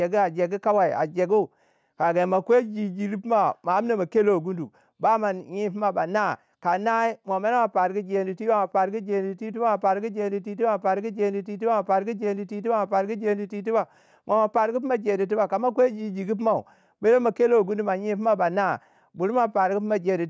a jegu kawai a jegu. kagan ma kwai ji jigu pima ma amna mo kelo gundu. ba mo nyi pima ba nai. ka nai mo mer ma pargu gendi ti. ma fargu jedi tui tiba ma fargu jedi tui tiba ma pargu gendi tui tiba mo pargu gendi tui tiba ma pargu jendi tui tiba ma pargu gendi tui tiba. mo ma pargu pima gendi tiba ma pargu gendi tui tiba. kama kwai jui jigu pimau mer mo kelo gundu ma nyi pima ba nai. bur ma pargu pima gendi